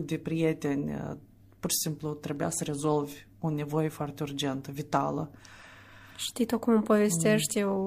prieteni, uh, pur și simplu trebuia să rezolvi o nevoie foarte urgentă, vitală. Știi tot cum povestești, mm. eu